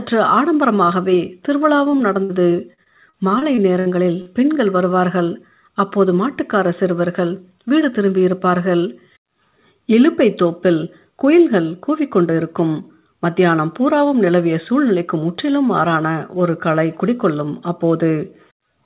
சற்று ஆடம்பரமாகவே திருவிழாவும் நடந்தது மாலை நேரங்களில் பெண்கள் வருவார்கள் அப்போது மாட்டுக்கார சிறுவர்கள் வீடு திரும்பியிருப்பார்கள் எலுப்பை தோப்பில் குயில்கள் கூவிக்கொண்டு இருக்கும் மத்தியானம் பூராவும் நிலவிய சூழ்நிலைக்கு முற்றிலும் மாறான ஒரு களை குடிக்கொள்ளும் அப்போது